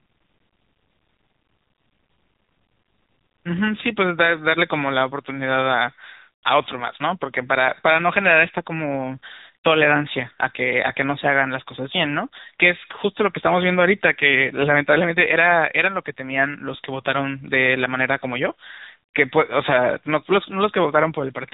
Ujú, sí, pues da- darle como la oportunidad a, a otro más, ¿no? Porque para, para no generar esta como tolerancia a que, a que no se hagan las cosas bien, ¿no? Que es justo lo que estamos viendo ahorita, que lamentablemente era, eran lo que temían los que votaron de la manera como yo, que pues, o sea, no los, no los que votaron por el partido,